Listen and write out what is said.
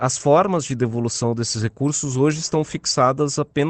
as formas de devolução desses recursos hoje estão fixadas apenas